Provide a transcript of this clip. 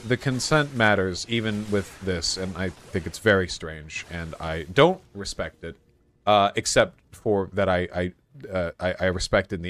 the consent matters even with this, and I think it's very strange, and I don't respect it, uh, except for that I I, uh, I, I respect in the